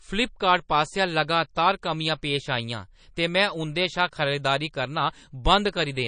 Flipkart पासेआ लगातार कमियां पेश आइयां ते में उंʼदे शा खरीदारी करना बंद करी